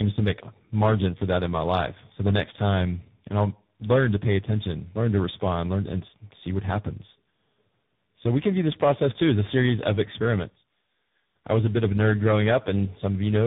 is to make margin for that in my life. So the next time, and I'll learn to pay attention, learn to respond, learn and see what happens. So we can view this process too as a series of experiments. I was a bit of a nerd growing up, and some of you know